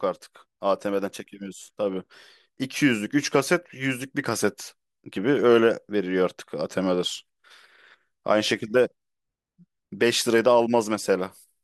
artık. ATM'den çekemiyoruz tabii. 200'lük 3 kaset, 100'lük bir kaset gibi öyle veriliyor artık ATM'ler. Aynı şekilde Beş liraya da almaz mesela.